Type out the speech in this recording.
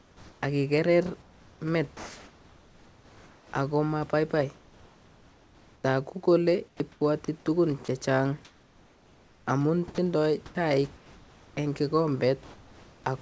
akikerer met, ago mabaibai, toku kole ibwati tugun chechang amun tindoi chaik eng kikombet ako